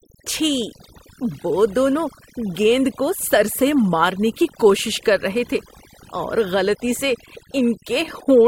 چھی! وہ دونوں گیند کو سر سے مارنے کی کوشش کر رہے تھے اور غلطی سے ان کے ہونٹ